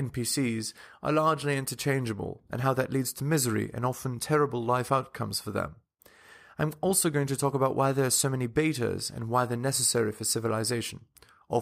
NPCs are largely interchangeable and how that leads to misery and often terrible life outcomes for them. I'm also going to talk about why there are so many betas and why they're necessary for civilization. Off